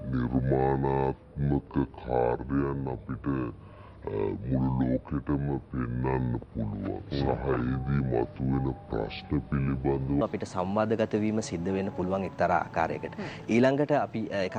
නිර්මාණාත්මක කාර්යයන් අපිට මුළු ලෝකෙටම පෙන්වන්න පුළුවන්. සහ එහිදී මතුවෙන ප්‍රශ්න පිළිබඳව අපිට සංවාදගත වීම සිද්ධ වෙන්න පුළුවන් එක්තරා ආකාරයකට. ඊළඟට අපි එකක්